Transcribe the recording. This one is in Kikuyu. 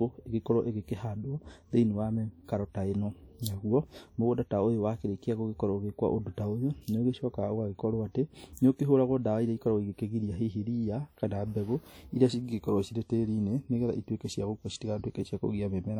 ĩgagĩkorwo ĩkĩhandwo thĩiniĩ wa mĩkaro ta ĩno. Naguo mũgũnda ta ũyũ wakĩrĩkia gũkorwo ũgĩkwo ũndũ ta ũyũ, nĩũgĩcokaga ũgagĩkorwo atĩ nĩũkĩhũragwo ndawa iria igĩkoragwo ikĩgiria hihi ria kana mbegũ iria ingĩgĩkorwo cirĩ tĩri-inĩ ituĩke cia gũkua citigatuĩke cia kũgia mĩmera.